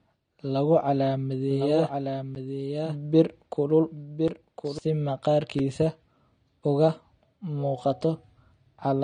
lagu calamadeeya bir kulul si maqaarkiisa uga muuqato